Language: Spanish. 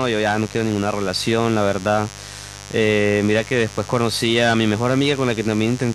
yo ya no quiero ninguna relación, la verdad. Eh, mira que después conocí a mi mejor amiga con la que también intenté